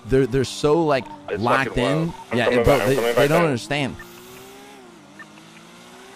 they're they're so like it's locked in. Yeah, it, they, they don't down. understand.